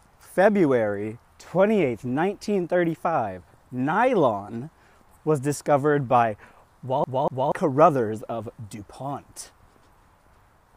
February 28, 1935, nylon was discovered by Wallace Carothers of DuPont.